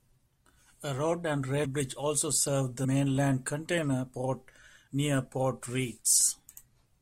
A road and rail bridge also serve the mainland container port near Port Reitz.